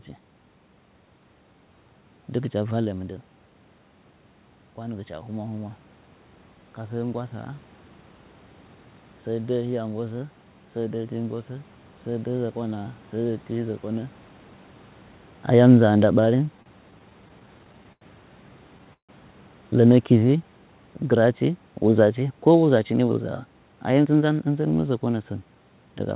dɨgɨcha valle mɨndɚn wahangɨchi a hɨmwa hɨmwa kasɨ nggwa saa sɚ dɚɚ hɨya nggosɚ sɚ dɚɚ ti nggosɚ sɚ dɚɚ zokonɚ sɚti zokonɚ ayam nzaa nda ɓarih lɚnɚ tivin gɨrachi wuzachi ko wuzachi ni wuza’a ahim dzɨ nzan ɨnzan mɨ zɨkonɚsɚn taɗa